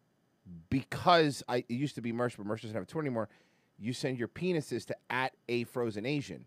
because I it used to be Merch, but Merch doesn't have a tour anymore, you send your penises to at a Frozen Asian.